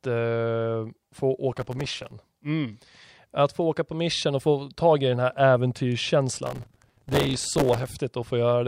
eh, få åka på mission. Mm. Att få åka på mission och få tag i den här äventyrskänslan. Det är ju så häftigt att få göra det